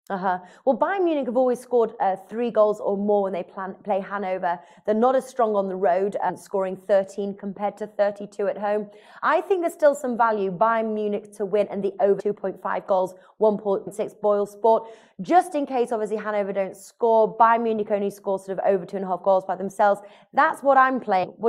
Uh huh. Well, Bayern Munich have always scored uh, three goals or more when they plan, play Hannover. They're not as strong on the road, um, scoring 13 compared to 32 at home. I think there's still some value Bayern Munich to win and the over 2.5 goals, 1.6 Boyle Sport. Just in case, obviously, Hannover don't score, Bayern Munich only score sort of over two and a half goals by themselves. That's what I'm playing. What